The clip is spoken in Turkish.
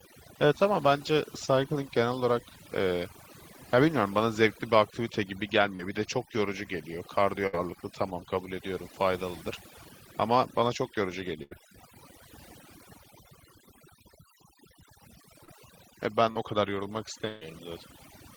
Evet ama bence cycling genel olarak e, ya bilmiyorum bana zevkli bir aktivite gibi gelmiyor. Bir de çok yorucu geliyor. Kardiyo ağırlıklı tamam kabul ediyorum faydalıdır ama bana çok yorucu geliyor. E, ben o kadar yorulmak istemiyorum zaten.